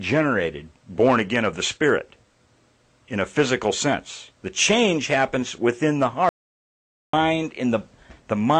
regenerated, born again of the Spirit, in a physical sense. The change happens within the heart. mind in the the